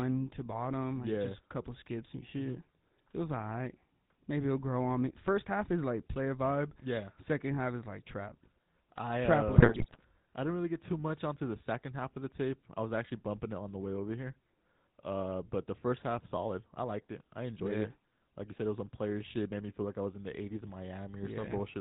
one to bottom, like yeah. just a couple skips and shit. Mm-hmm. It was alright. Maybe it'll grow on me. First half is like player vibe. Yeah. Second half is like trap. I uh, trap uh, Larry. I didn't really get too much onto the second half of the tape. I was actually bumping it on the way over here. Uh, but the first half solid. I liked it. I enjoyed yeah. it. Like you said, it was on player shit. Made me feel like I was in the '80s in Miami or yeah. some bullshit